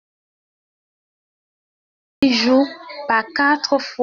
Peppe, lui joue, par quatre fois,